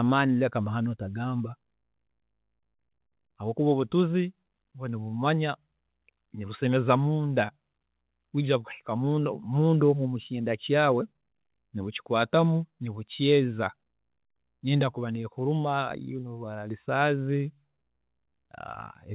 amaani reka mahano ntagamba habwookuba obutuzi ubwo nibumanya, nibusemeza munda, kwija kuhika munda omu mukyenda kyaawe, nibukikwaatamu nibukyeeza enda kuba neekuluma, iwe nooba oyina ulcers,